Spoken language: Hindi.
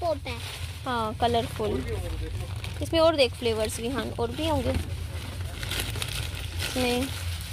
है हाँ कलरफुल इसमें और देख फ्लेवर्स भी हाँ और भी होंगे इसमें